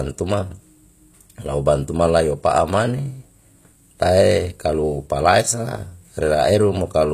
bantu ma lahu bantu ma la yo pa'a mane tae kalu pala esa ra eru mo kalu